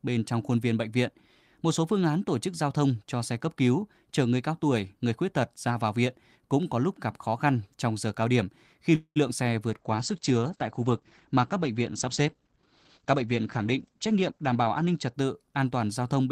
bên trong khuôn viên bệnh viện. Một số phương án tổ chức giao thông cho xe cấp cứu, chở người cao tuổi, người khuyết tật ra vào viện cũng có lúc gặp khó khăn trong giờ cao điểm khi lượng xe vượt quá sức chứa tại khu vực mà các bệnh viện sắp xếp. Các bệnh viện khẳng định trách nhiệm đảm bảo an ninh trật tự, an toàn giao thông